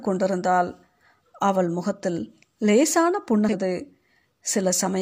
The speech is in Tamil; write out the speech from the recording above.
கொண்டிருந்தாள் அவள் முகத்தில் லேசான புன்னகை கொண்டிருந்தது சில